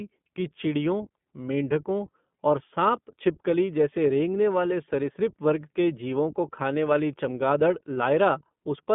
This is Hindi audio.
कि चिड़ियों, मेंढकों और साँप छिपकली जैसे रेंगने वाले सरीसृप वर्ग के जीवों को खाने वाली चमगादड़, लायरा उस